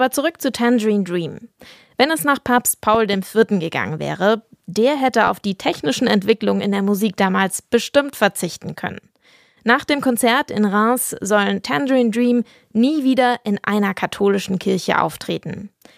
zurück zu Tangerine Dream. Wenn es nach Papst Paul IV. gegangen wäre, der hätte auf die technischen Entwicklungen in der Musik damals bestimmt verzichten können. Nach dem Konzert in Reims sollen Tangerine Dream nie wieder in einer katholischen Kirche auftreten.